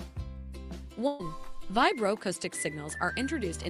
1. Vibroacoustic signals are introduced